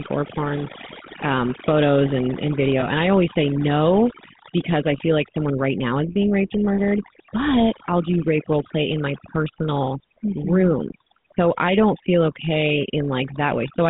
gore porn, um, photos and, and video, and I always say no because I feel like someone right now is being raped and murdered, but I'll do rape role play in my personal mm-hmm. room. So I don't feel okay in like that way. So I